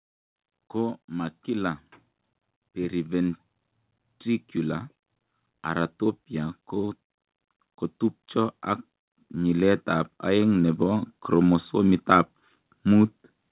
Ko ma kila, periventricular heratopia ko kotupcho ak nyiletab aeng' nebo chromosomitab 5.